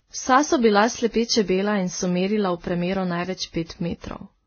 Vsa so bila slepeče bela in so merila v premeru največ pet metrov.